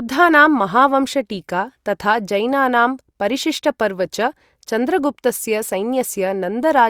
बौद्धानां महावंश टीका तथा जैनानां परिशिष्टपर्व च, चन्द्रगुप्तस्य सैन्यस्य नन्द